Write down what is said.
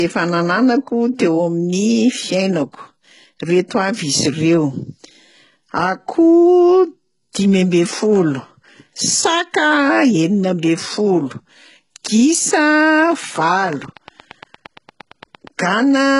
efa nananako teo amin'ny fiainako, reto avy izy reo: akoho dimy amby folo, saka enina amby folo, gisa valo, gana